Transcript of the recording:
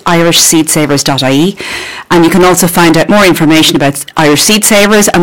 irishseedsavers.ie. And you can also find out more information about Irish Seed Savers. And